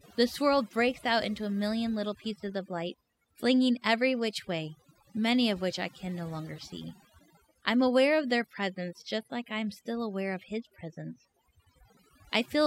The swirl breaks out into a million little pieces of light, flinging every which way, many of which I can no longer see. I'm aware of their presence just like I'm still aware of his presence. I feel